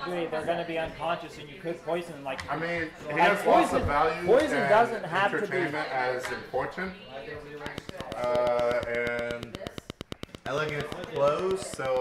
they're going to be unconscious, and you could poison them. like. I mean, he has lots of value. Poison doesn't have to be as important. Uh, and elegant clothes, so